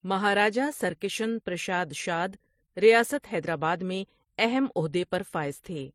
مہاراجا سرکشن پرشاد شادؔ ریاست حیدرآباد میں اہم عہدے پر فائز تھے ۔